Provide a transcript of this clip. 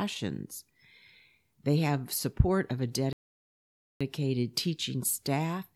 passions. They have support of a dedicated teaching staff